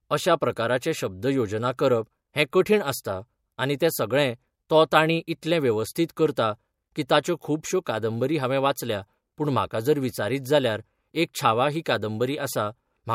अश्या प्रकाराचे शब्द योजना करप हें कठीण आसता आनी ती सगळें तो ताणी इतलें वेवस्थीत करता की ताच्यो खुबश्यो कादंबरी हांवें वाचल्या पूण म्हाका जर विचारीत जाल्यार एक छावा ही कादंबरी आसा